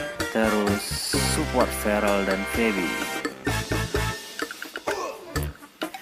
terus support Feral dan Feby.